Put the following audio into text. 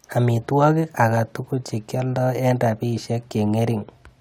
Amitwogik akatukul chekialdai eng rapishek cheng'ering.